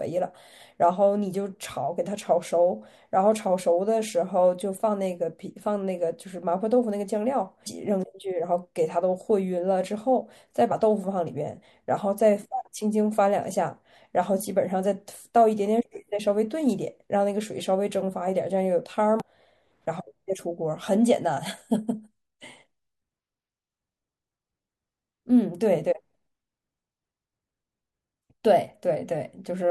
肥了。然后你就炒，给它炒熟，然后炒熟的时候就放那个皮，放那个就是麻婆豆腐那个酱料起扔进去，然后给它都和匀了之后，再把豆腐放里边，然后再翻轻轻翻两下，然后基本上再倒一点。再稍微炖一点，让那个水稍微蒸发一点，这样有汤儿然后直接出锅很简单。嗯，对对对对对，就是